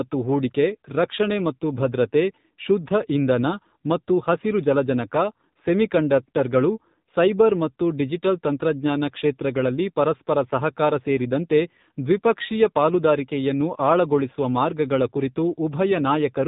ಮತ್ತು ಹೂಡಿಕೆ, ರಕ್ಷಣೆ ಮತ್ತು ಭದ್ರತೆ, ಶುದ್ಧ ಇಂಧನ ಮತ್ತು ಹಸಿರು ಜಲಜನಕ, ಸೆಮಿಕಂಡಕ್ಟರ್ಗಳು, ಸೈಬರ್ ಮತ್ತು ಡಿಜಿಟಲ್ ತಂತ್ರಜ್ಞಾನ ಕ್ಷೇತ್ರಗಳಲ್ಲಿ ಪರಸ್ಪರ ಸಹಕಾರ ಸೇರಿದಂತೆ ದ್ವಿಪಕ್ಷೀಯ ಪಾಲುದಾರಿಕೆಯನ್ನು ಆಳಗೊಳಿಸುವ ಮಾರ್ಗಗಳ ಕುರಿತು ಉಭಯ ನಾಯಕರು